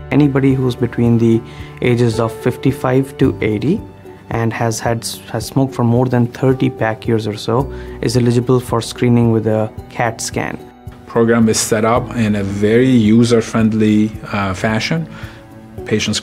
Anybody who's between the ages of 55 to 80 and has had has smoked for more than 30 pack years or so is eligible for screening with a CAT scan. Program is set up in a very user-friendly uh, fashion. Patients